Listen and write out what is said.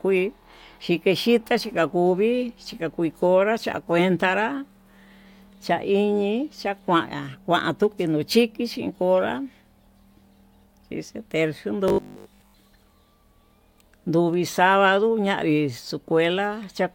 xhike xhitá xhiakuvii, kuikonra chakuentanra chaiñii chakuan chakuancheke no'o chikixi konra chin xii tercio nruku nduvii savado ñanri escuela